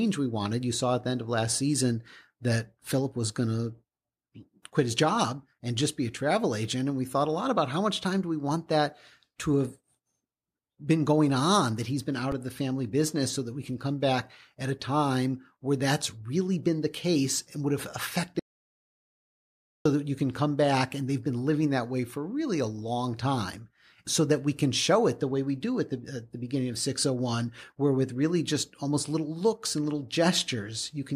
we wanted. You saw at the end of last season that Philip was going to quit his job and just be a travel agent. And we thought a lot about how much time do we want that to have been going on that he's been out of the family business so that we can come back at a time where that's really been the case and would have affected that you can come back and they've been living that way for really a long time so that we can show it the way we do at the, at the beginning of 601, where with really just almost little looks and little gestures, you can